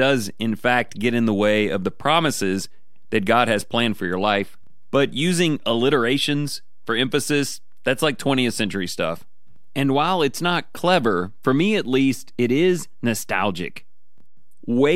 does, in fact, get in the way of the promises that God has planned for your life, but using alliterations for emphasis, that's like 20th century stuff. And while it's not clever, for me at least, it is nostalgic. Way